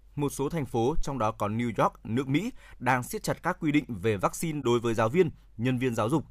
Một số thành phố, trong đó có New York, nước Mỹ, đang siết chặt các quy định về vaccine đối với giáo viên, nhân viên giáo dục.